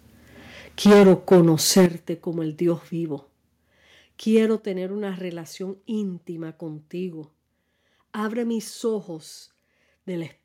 quiero conocerte como el Dios vivo. Quiero tener una relación íntima contigo. Abre mis ojos del